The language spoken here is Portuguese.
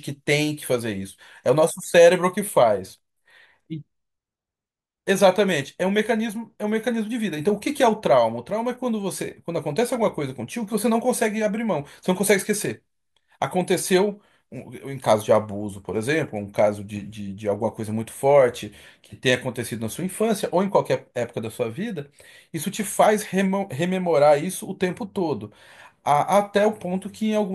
que tem que fazer isso. É o nosso cérebro que faz. E- Exatamente. É um mecanismo, é um mecanismo de vida. Então, o que que é o trauma? O trauma é quando você, quando acontece alguma coisa contigo que você não consegue abrir mão, você não consegue esquecer. Aconteceu um- em caso de abuso, por exemplo, um caso de, de, de alguma coisa muito forte que tenha acontecido na sua infância ou em qualquer época da sua vida, isso te faz remo- rememorar isso o tempo todo a- até o ponto que algumas